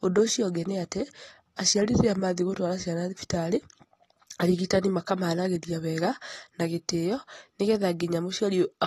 Ũndũ ũcio ũngĩ nĩ atĩ, aciari rĩrĩa mathi gũtwara ciana thibitarĩ, arigitani makamaragĩria wega, na gĩtĩyo, nĩgetha nginya mũciari